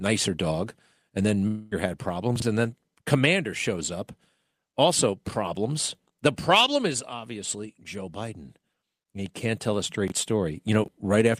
nicer dog. And then had problems. And then Commander shows up. Also, problems. The problem is obviously Joe Biden. He can't tell a straight story. You know, right after